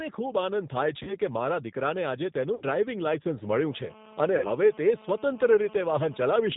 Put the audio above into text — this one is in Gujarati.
ખૂબ આનંદ થાય છે કે મારા દીકરાને આજે તેનું ડ્રાઇવિંગ લાઇસન્સ મળ્યું છે અને હવે તે સ્વતંત્ર રીતે વાહન ચલાવી